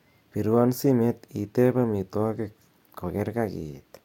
pirwon simeet iteeb omitwogik kogeer kagiit